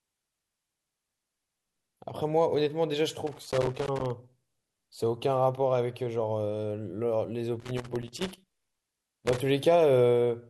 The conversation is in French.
Après, moi, honnêtement, déjà, je trouve que ça a aucun, ça a aucun rapport avec euh, genre, euh, leur- les opinions politiques. Dans tous les cas, euh,